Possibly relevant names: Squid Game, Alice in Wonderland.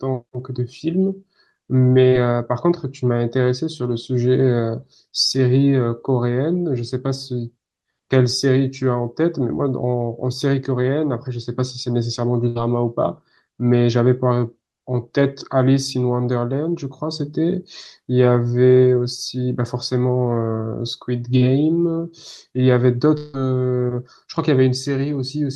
temps que de films, mais euh, par contre, tu m'as intéressé sur le sujet euh, séries euh, coréennes. Je sais pas si quelle série tu as en tête, mais moi, en, en série coréenne, après, je sais pas si c'est nécessairement du drama ou pas, mais j'avais par- en tête Alice in Wonderland, je crois, c'était. Il y avait aussi, bah, forcément, euh, Squid Game. Et il y avait d'autres, euh, je crois qu'il y avait une série aussi où